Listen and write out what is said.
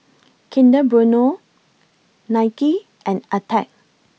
Kinder Bueno Nike and Attack